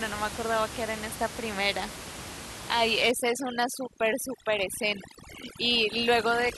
no me acordaba que era en esta primera. Ay, esa es una súper, súper escena. Y luego de